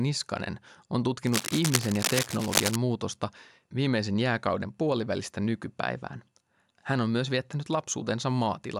Niskanen on tutkinut ihmisen ja teknologian muutosta viimeisen jääkauden puolivälistä nykypäivään. Hän on myös viettänyt lapsuutensa maatilalla.